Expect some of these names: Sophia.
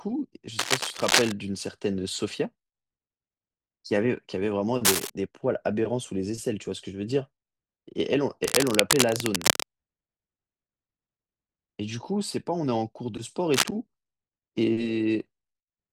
coup, je sais pas si tu te rappelles d'une certaine Sophia qui avait, qui avait vraiment des, des poils aberrants sous les aisselles, tu vois ce que je veux dire? Et elle, on, et elle, on l'appelait la zone. Et du coup, c'est pas, on est en cours de sport et tout. Et,